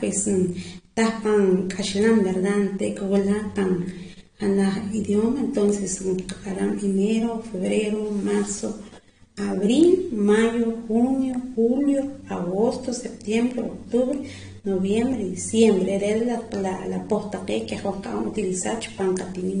pues tah pan kaxlam verda re' aka wula pan janaj idioma entonces nqaq'aram pan enero febrero marzo abril mayo junio julio agosto septiembre octubre noviembre diciembre re' re' la poh taqee' ke hoj nqa'an utilizar chi paam qatinimiit